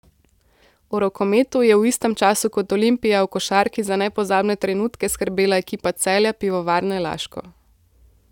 V rokometu je v istem času kot Olimpija v košarki za nepozabne trenutke skrbela ekipa Celja Pivovarne Laško.